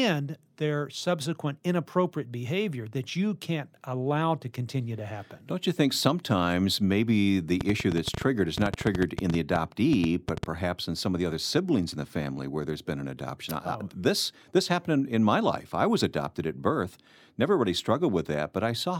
and their subsequent inappropriate behavior that you can't allow to continue to happen. Don't you think sometimes maybe the issue that's triggered is not triggered in the adoptee, but perhaps in some of the other siblings in the family where there's been an adoption? Oh. I, this this happened in, in, my life. I was adopted at birth. Never really struggled with that, but I saw